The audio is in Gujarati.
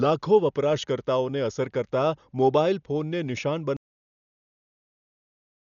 લાખો વપરાશકર્તાઓને અસર કરતા મોબાઇલ ફોનને નિશાન